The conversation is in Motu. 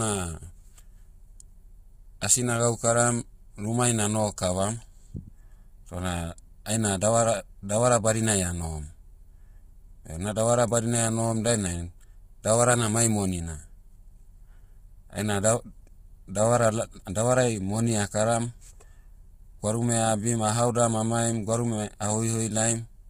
na, asi na'gaukaram, rumai na'noho kavam. So na, aina davara- davara badinai anohom. Beh una davara badinai anohom dainai, davara na mai monina. Aina da- davara la- davarai moni akaram. Gwarume abim a'haodam a'maim gwarume a'hoihoi laim,